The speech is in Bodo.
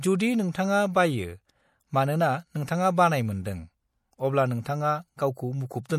जुदि नोंथाङा बाययो मानोना नोंथाङा बानाय मोन्दों, अब्ला नोंथाङा गावखौ मुखुब